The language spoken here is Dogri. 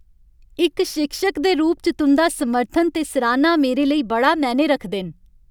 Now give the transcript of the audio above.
इक शिक्षक दे रूप च तुं'दा समर्थन ते सराह्ना मेरे लेई बड़ा मैह्ने रखदे न।